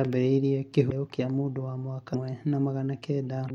yaambĩrĩirie kĩhumo kĩheo kĩa Mũndũ wa Mwaka ĩmwe na magana kenda mĩrongo